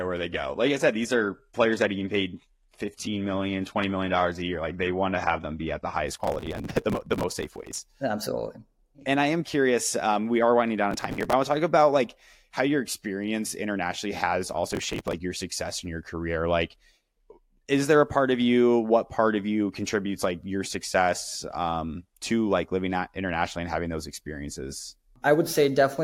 where they go. Like I said, these are players that are getting paid 15 million 20 million dollars a year like they want to have them be at the highest quality and the, mo- the most safe ways absolutely and i am curious um, we are winding down on time here but i want to talk about like how your experience internationally has also shaped like your success in your career like is there a part of you what part of you contributes like your success um, to like living internationally and having those experiences i would say definitely